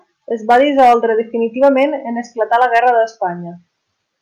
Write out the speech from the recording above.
es va dissoldre definitivament en esclatar la guerra d'Espanya.